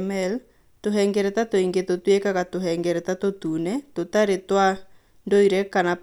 AML, tũhengereta tũingĩ tũtuĩkaga tũhengereta tũtune tũtarĩ twa ndũire kana